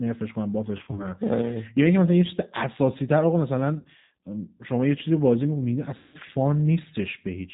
نرفش کنم بافش کنم آره. یا اینکه مثلا یه چیز اساسی تر آقا مثلا شما یه چیزی رو بازی میکنی یعنی اصلا فان نیستش به هیچ